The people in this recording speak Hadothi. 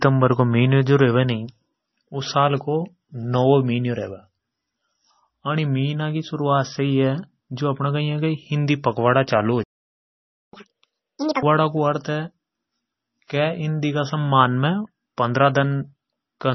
सितमबर को जो मिन्यो रेवे नि वु साल को नोवो मिन्यो रेवे। ई मिन्या की शुरुआत से ही हिन्दी पकवाडो शुरू हो जा। मतलब के हिन्दी के सम्मान मे पंद्रह दन